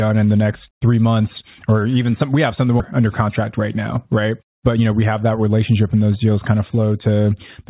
done in the next three months, or even some, we have some that won't under contract right now. Right but you know we have that relationship and those deals kind of flow to